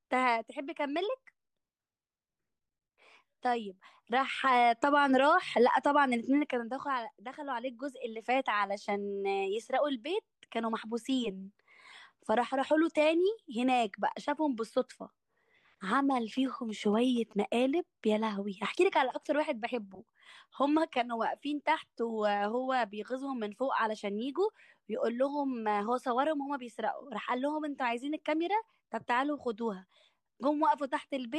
ت- تحب اكمل طيب راح آه، طبعا راح لا طبعا الاتنين كانوا دخلوا على... دخلوا عليه الجزء اللي فات علشان آه، يسرقوا البيت كانوا محبوسين فراح راحوا له تاني هناك بقى شافهم بالصدفة عمل فيهم شوية مقالب يا لهوي هحكي لك على أكتر واحد بحبه هما كانوا واقفين تحت وهو بيغيظهم من فوق علشان يجوا يقول لهم آه، هو صورهم هما بيسرقوا راح قال لهم انتوا عايزين الكاميرا طب تعالوا خدوها جم وقفوا تحت البيت